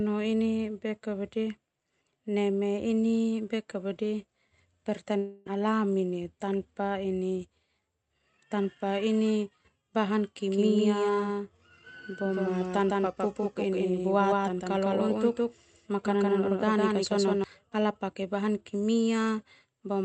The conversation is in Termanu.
ini neme ini pertanian alami tanpa ini tanpa ini bahan kimia boma tanpa pupuk ini buatan. Kalau untuk makanan nonorganik ka sona ala pakai bahan kimia boma